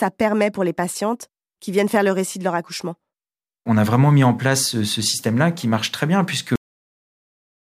ça permet pour les patientes qui viennent faire le récit de leur accouchement on a vraiment mis en place ce, système-là qui marche très bien, puisque